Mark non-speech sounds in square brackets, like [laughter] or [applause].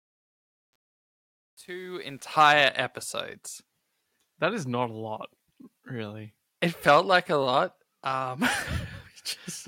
I have watched two entire episodes. That is not a lot, really. It felt like a lot. Um, [laughs] just...